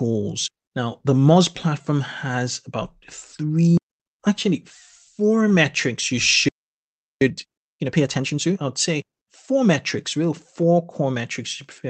tools. Now, the Moz platform has about three, actually, four metrics you should you know pay attention to i'd say four metrics real four core metrics you pay